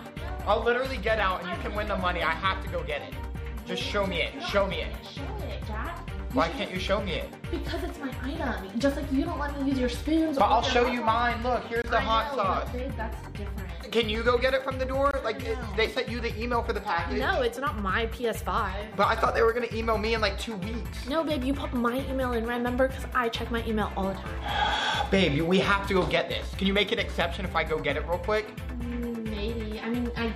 I'll literally get out and you can win the money. I have to go get it. Just show me it. Show me it. Why can't you show me it? Because it's my item. Just like you don't let me use your spoons. But I'll show you mine. Look, here's the I hot know, sauce. Babe, that's different. Can you go get it from the door? Like it, they sent you the email for the package. No, it's not my PS5. But I thought they were gonna email me in like two weeks. No, babe, you put my email in. Remember, because I check my email all the time. babe, we have to go get this. Can you make an exception if I go get it real quick?